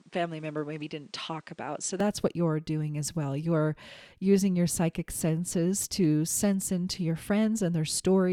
family member maybe didn't talk about. So that's what you're doing as well. You're using your psychic senses to sense into your friends and their stories